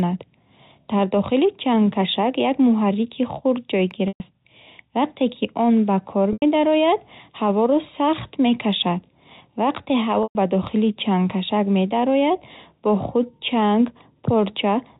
Дар дохили чангкашак як муҳаррики хурд ҷойгир аст. Вақте ки он ба кор медарояд, ҳаворо сахт мекашад. Вақте ҳаво ба дохили чангкашак медарояд, бо худ чанг, порча